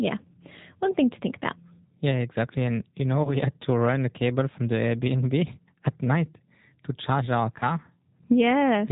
yeah, one thing to think about. Yeah, exactly. And, you know, we had to run a cable from the Airbnb at night to charge our car yeah.